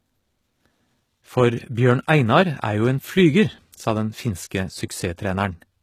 For Bjørn Einar er jo en flyger, sa den finske suksesstreneren.